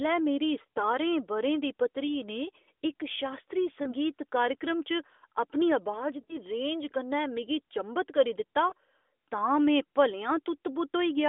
मेरी सतारें ब'रें दी भतरी ने इक शास्त्रीय संगीत कार्यक्रम च अपनी अबाज रेंज कन्नै मिगी चंभत करी दित्ता तां में भलेआं तुत्त बुत्त होई